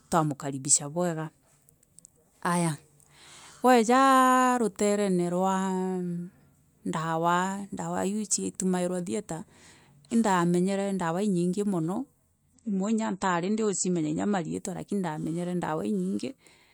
twamûkaribisha bwega. Ayaa wesaa rererene rwaa ndawa iû chifûmairwa thieta indamenyere ndawa nyingi